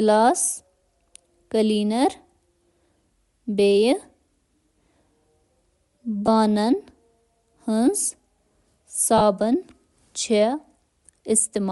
آب، detergent, acid